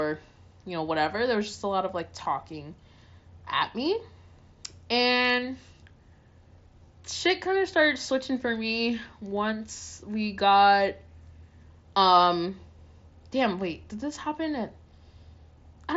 you know, whatever. There was just a lot of like talking at me. And shit kind of started switching for me once we got um damn, wait, did this happen at I